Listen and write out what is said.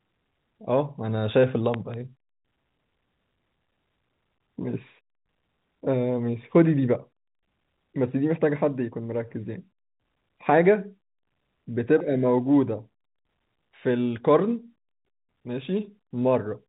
أه أنا شايف اللمبة أهي ماشي آه ماشي خدي دي بقى بس دي محتاجة حد يكون مركز يعني حاجة بتبقى موجودة في القرن ماشي مرة